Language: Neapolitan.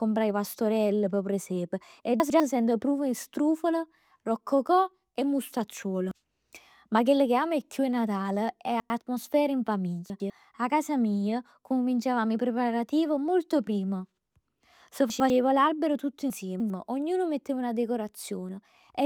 comprà 'e pastorell p' 'o presepe. E già s' sent profum 'e struffoli, roccocò e mustacciuol. Ma chell che amo chiù 'e Natal è l'atmosfera in famiglia. 'A casa mij cominciavamo 'e preparativ molto prima. S' faceva l'albero tutt insiem. Ognuno mettev 'na decorazion. E